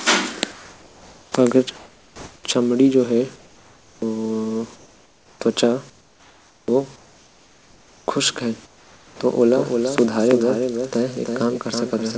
अगर चमड़ी जो है त्वचा अगर खुरदुरा हे। त तय